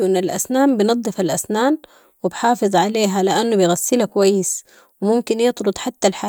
الاسنان بنضف الاسنان و بيحافظ عليها، لانو بيغسلها كويس و ممكن يطرد حته